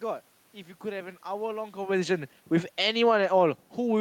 if you could have an hour long conversation with anyone at all who would